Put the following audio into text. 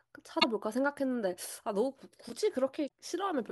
찾아볼까 생각했는데, 아, 너 구- 굳이 그렇게 싫어하면, 별-